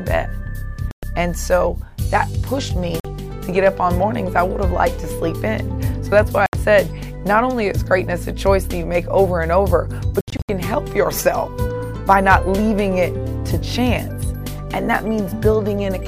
bed. And so that pushed me to get up on mornings I would have liked to sleep in. So that's why said not only is greatness a choice that you make over and over, but you can help yourself by not leaving it to chance. And that means building in